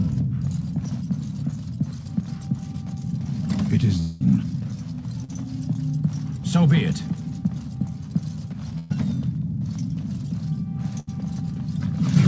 is done. So be it.